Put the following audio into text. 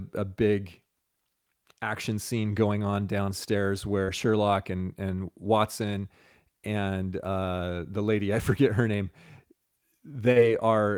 a big action scene going on downstairs where Sherlock and, and Watson and uh, the lady, I forget her name, they are